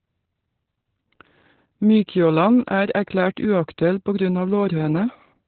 Mykjåland er erklært uaktuell på grunn av lårhøne.